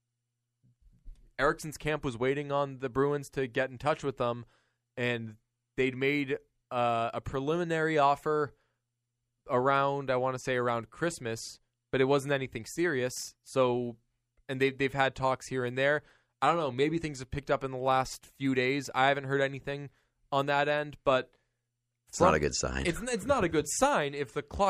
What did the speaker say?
Eriksson's camp was waiting on the Bruins to get in touch with them, and they'd made uh, a preliminary offer around, I want to say around Christmas, but it wasn't anything serious. So, and they've, they've had talks here and there. I don't know. Maybe things have picked up in the last few days. I haven't heard anything on that end, but it's not a good sign. It's it's not a good sign if the clock's